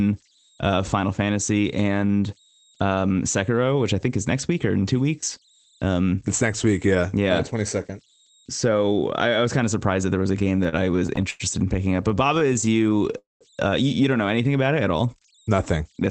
uh, Final Fantasy and um, Sekiro, which I think is next week or in two weeks. Um, it's next week, yeah. Yeah. Uh, 22nd so I, I was kind of surprised that there was a game that I was interested in picking up. But Baba is you, uh, you, you don't know anything about it at all. Nothing. That's